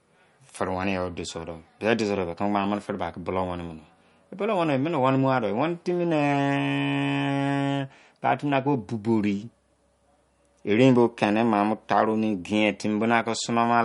weniye duo suo do i bulou wenimo debei wenitimine batimiakibo boberi